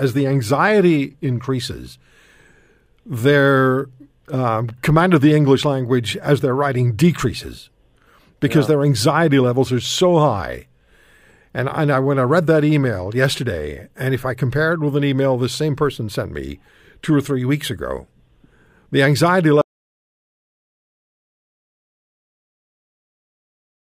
as the anxiety increases, they're um, command of the English language as their writing decreases because yeah. their anxiety levels are so high. And, and I, when I read that email yesterday, and if I compare it with an email this same person sent me two or three weeks ago, the anxiety level